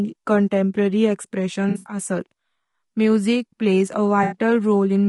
Contemporary expressions असत। Music plays a vital role in